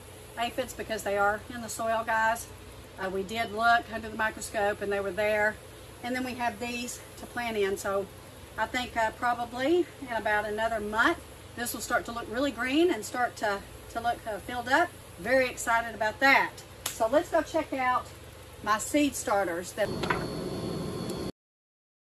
aphids because they are in the soil, guys. Uh, we did look under the microscope and they were there. And then we have these to plant in. So I think uh, probably in about another month, this will start to look really green and start to, to look uh, filled up. Very excited about that. So let's go check out my seed starters. That